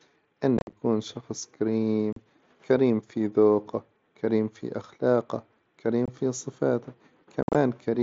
إن يكون شخص كريم، كريم في ذوقه، كريم في أخلاقه، كريم في صفاته، كمان كريم